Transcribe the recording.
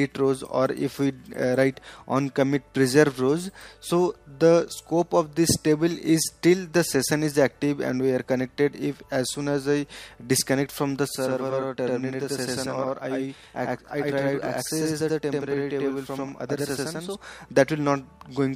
delete rows or if we uh, write on commit preserve rows so the scope of this table is till the session is active and we are connected if as soon as i disconnect from the server or terminate the session or i i try to access the temporary table from other session so that will not going